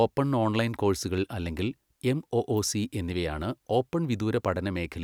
open online കോഴ്സുകൾ അല്ലെങ്കിൽ MOOC എന്നിവയാണ് ഓപ്പൺ വിദൂര പഠന മേഖലയിലെ